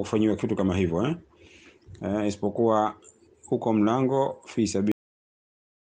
kufanyiwa kitu kama hivyo eh? Eh, isipokuwa huko mlango fi sabilillahi,